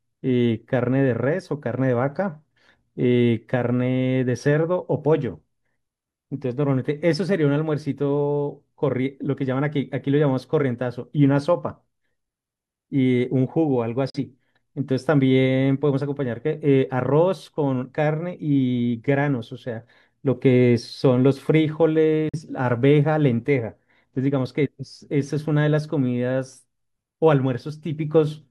eh, carne de res o carne de vaca, eh, carne de cerdo o pollo. Entonces, normalmente eso sería un almuercito, corri- lo que llaman aquí, aquí lo llamamos corrientazo, y una sopa y un jugo, algo así. Entonces también podemos acompañar que, eh, arroz con carne y granos, o sea, lo que son los frijoles, arveja, lenteja. Entonces digamos que es- esa es una de las comidas o almuerzos típicos